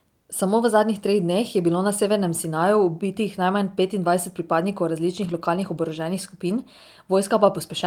Samo v zadnjih treh dneh je bilo na severnem Sinaju ubitih najmanj petindvajset pripadnikov različnih lokalnih oboroženih skupin, vojska pa pospešeno